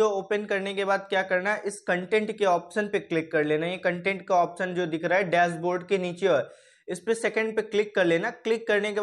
open करने के बाद क्या करना है इस कंटेंट के ऑप्शन पे क्लिक कर लेना ये कंटेंट का ऑप्शन जो दिख रहा है डैशबोर्ड के नीचे है इस पर सेकेंड पे क्लिक कर लेना क्लिक करने के